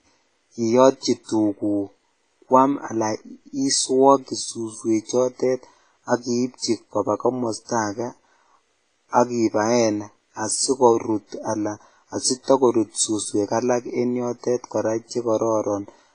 iyotyi tukuk kwaam alaan iswokyi suswechotet ak iibchi kobaa komosto akee ak ibaen asikorut alaa asitokorut suswek alak en yotet chekororon